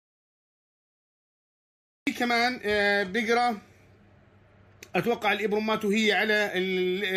كمان آه، بقرا اتوقع الابرومات وهي على